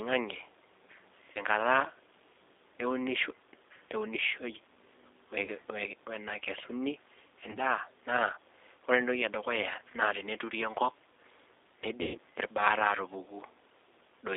oloingang'e enkata naunishoi, okesu I edaa naa ore ene dukuya, naa teneturi enkop neidim ilbaat aatupuku doi.